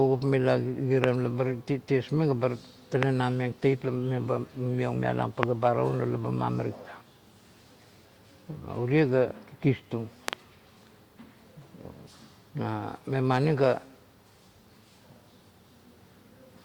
mila kiram labar tie-ties meng lebar talenameng teip leba mumiong mialang pagap ba taun leba ba taun leba marariktang, urie ga kikistung "huh" memani ga